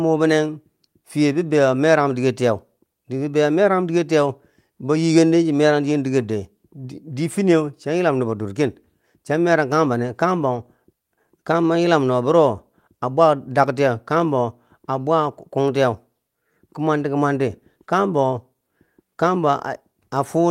mubinen fiye bi bwayo a merangim diker tiye dike bibeyo a meragim dikertiye no bo yikendi chi meran chinenti difiniye chi ya yilam nibo dur ke siya meran kagim bonen kakumbo an yilam nibo biro a bwa dak tiye kagumbo a bwa kung tiye ki mwandi ki mwandi kagumbo kagumbo a funa